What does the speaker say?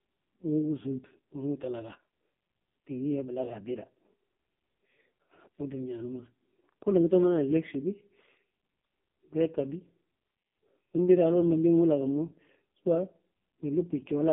ungu súut, unan wi to laga, biyaa bilaga atéda, hana bbuŧi mñaan ma, golla ngi too mo hana glee gsibi, glee ghabi. Unbiiŧa halooli mo beg ngu lag mo, suwa binluɓi gjoole